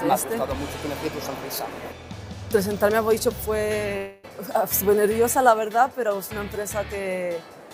me ha gustado mucho, que me tu sonrisa presentarme a Boicho fue, ah, fue nerviosa, la verdad, pero es una empresa que